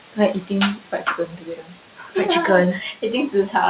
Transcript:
like eating fried chicken together eating zi-char